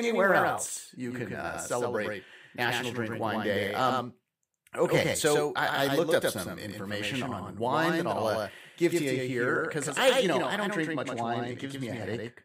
anywhere else you can uh, celebrate National Drink Wine Day. Um, okay, so I, I, looked up some information on wine that I'll uh, give to you here because I, you know, I don't drink much wine. It gives me a headache,